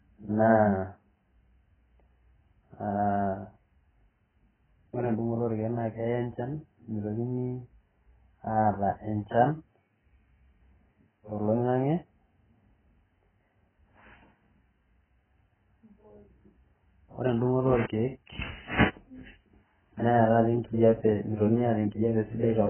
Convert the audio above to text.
naa , ore endungoto orkiek naa keya enchan mitokini aata enchan toloingange. Ore endungoto orkiek neya taata enkijape mitokitni aata enkijape sidai